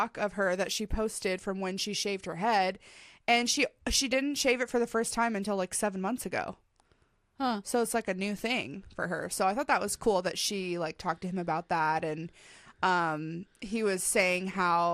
of her that she posted from when she shaved her head, and she she didn't shave it for the first time until like seven months ago. Huh. So it's like a new thing for her. So I thought that was cool that she like talked to him about that and um, he was saying how,